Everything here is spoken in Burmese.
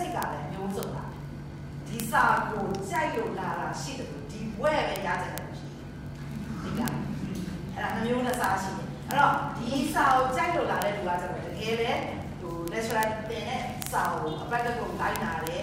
ိတ်ကလည်းအမျိုးစုံလာတယ်ဒီစာကိုကြိုက်လို့လာတာရှိတယ်ဒီဘွဲပဲရကြတယ်ဖြစ်တယ်ဒီကအဲ့ဒါနှမျိုးနှစ်စားရှိတယ်အဲ့တော့ဒီစာကိုကြိုက်လို့လာတဲ့လူကကျတော့တကယ်ပဲဟို lecturer တင်တဲ့စာကိုအပတ်တကုံလိုက်လာတယ်